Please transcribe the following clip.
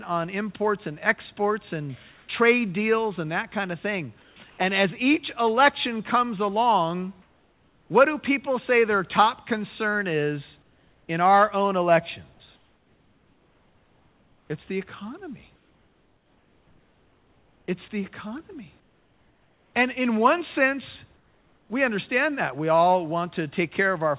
on imports and exports and trade deals and that kind of thing. And as each election comes along, what do people say their top concern is in our own elections? It's the economy. It's the economy. And in one sense, we understand that. We all want to take care of our